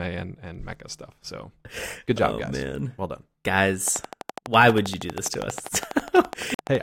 and and mecha stuff. So good job, oh, guys. Man. Well done, guys why would you do this to us? hey,